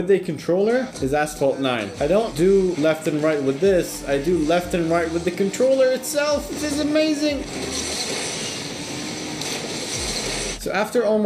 a controller is Asphalt 9. I don't do left and right with this. I do left and right with the controller itself. This is amazing. So after